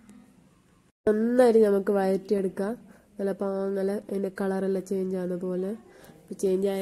നന്നായിട്ട് നമുക്ക് വഴറ്റിയെടുക്കാം നല്ല പാ നല്ല അതിൻ്റെ കളറെല്ലാം ചേഞ്ച് ആകുന്ന പോലെ ചേഞ്ച് ആയ